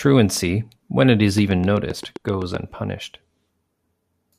truancy, when it is even noticed, goes unpunished.